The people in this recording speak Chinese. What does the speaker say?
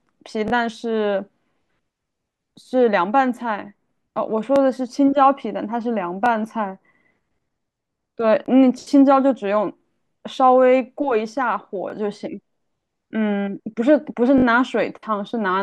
皮蛋是。是凉拌菜，哦，我说的是青椒皮蛋，它是凉拌菜。对，那青椒就只用稍微过一下火就行。嗯，不是不是拿水烫，是拿